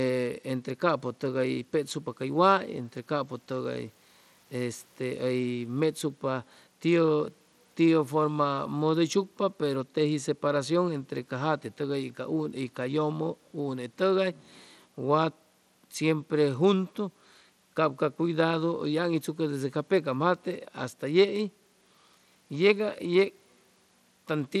entre apʉtʉgay petsucpa cay way entre capʉtʉgay este hʉy mechsucpa tiʉ tiʉ forma mʉdʉyshucpa pero teji separacion entre ca jate tʉgay y ca une ca yʉmʉ une tʉgay wat siempre juntu cap ca cuidadu hʉy aŋitsucʉ desde ca pecam jate hasta yei y yeg tantitu